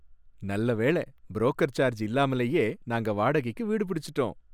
நல்ல வேளை! Broker charge இல்லாமலயே நாங்க வாடகைக்கு வீடு புடிச்சிட்டோம்.